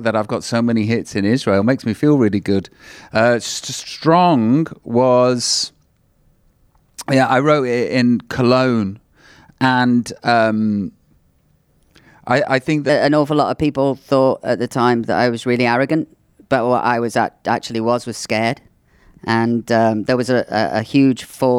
that I've got so many hits in Israel. Makes me feel really good. Uh, st- strong was, yeah, I wrote it in Cologne, and um, I, I, think that an awful lot of people thought at the time that I was really arrogant, but what I was at, actually was was scared, and um, there was a, a, a huge force